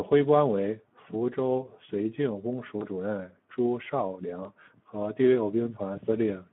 挥官为福州绥靖公署主任朱绍良和第六兵团司令